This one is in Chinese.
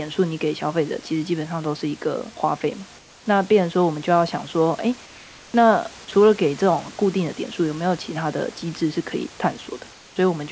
数你给消费者其实基本上都是一个花费嘛。那变说我们就要想说，哎，那除了给这种固定的点数，有没有其他的机制是可以探索的？所以我们